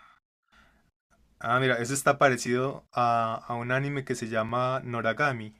ah, mira, eso está parecido a, a un anime que se llama Noragami.